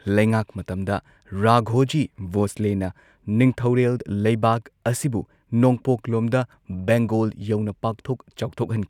ꯂꯩꯉꯥꯛ ꯃꯇꯝꯗ, ꯔꯥꯘꯣꯖꯤ ꯚꯣꯁꯂꯦꯅ ꯅꯤꯡꯊꯧꯔꯦꯜ ꯂꯩꯕꯥꯛ ꯑꯁꯤꯕꯨ ꯅꯣꯡꯄꯣꯛꯂꯣꯝꯗ, ꯕꯦꯡꯒꯣꯜ ꯌꯧꯅ ꯄꯥꯛꯊꯣꯛ ꯆꯥꯎꯊꯣꯛꯍꯟꯈꯤ꯫